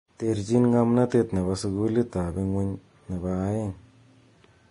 Ter chin ngamnatet nebo sukulit ab ingwuny nebo aeng.